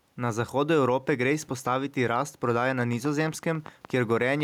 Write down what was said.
Na zahodu Evrope gre izpostaviti rast prodaje na Nizozemskem, kjer Gorenje